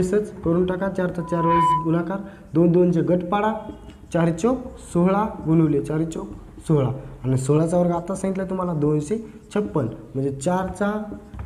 वेळेसच करून टाका चारचा चार वेळेस गुणाकार दोन दोनचे गट पाडा चार चौक सोळा गुणवले चार चौक सोळा आणि सोळाचा वर्ग आता सांगितलं तुम्हाला दोनशे छप्पन म्हणजे चारचा